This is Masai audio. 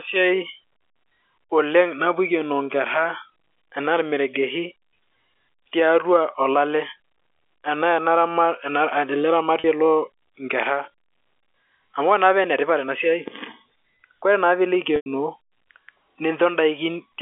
siai oleng', napoi akeno inkera ena irmeregeshi tiatua olale. Enaa enaramatie eloo inkera, amu oree paa enetipat ena siai, ore naa pilo aikenoo , nincho daikin